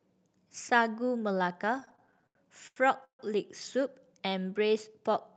Sagu Melaka Frog Leg Soup and braise pork